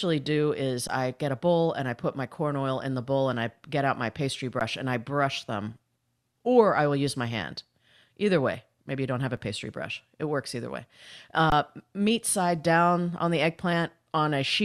do is I get a bowl and I put my corn oil in the bowl and I get out my pastry brush and I brush them, or I will use my hand. Either way, maybe you don't have a pastry brush. It works either way. Uh, meat side down on the eggplant on a sheet